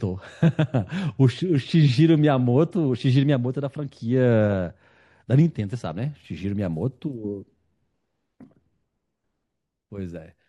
O, Shi- o Shigeru Miyamoto. O Shigeru Miyamoto é da franquia da Nintendo, você sabe, né? Shigeru Miyamoto. Pois é.